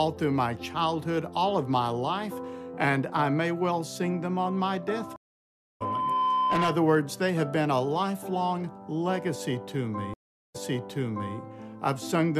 all through my childhood, all of my life, and I may well sing them on my deathbed, willing. In other words, they have been a lifelong legacy to me. I've sung